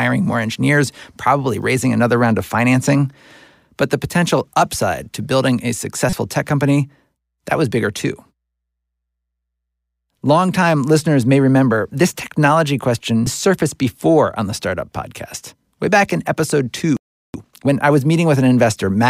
hiring more engineers, probably raising another round of financing. But the potential upside to building a successful tech company, that was bigger too. Longtime listeners may remember this technology question has surfaced before on the Startup Podcast, way back in episode two, when I was meeting with an investor, Matt